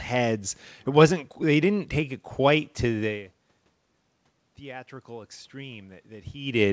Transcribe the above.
heads. It wasn't they didn't take it quite to the theatrical extreme that, that he did. And I,